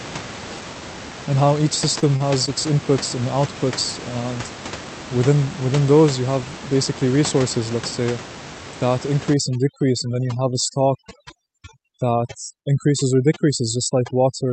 and how each system has its inputs and outputs and within within those you have basically resources let's say that increase and decrease and then you have a stock that increases or decreases just like water in a